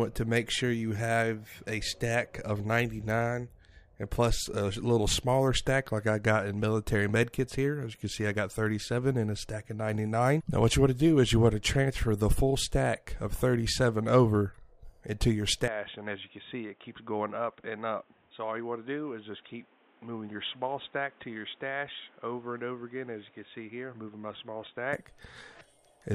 want to make sure you have a stack of 99 and plus a little smaller stack like I got in military medkits here. As you can see, I got 37 and a stack of 99. Now what you want to do is you want to transfer the full stack of 37 over into your stash. And as you can see, it keeps going up and up. So all you want to do is just keep moving your small stack to your stash over and over again. As you can see here, moving my small stack and